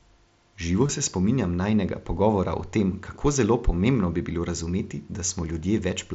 Živo se spominjam najinega pogovora o tem, kako zelo pomembno bi bilo razumeti, da smo ljudje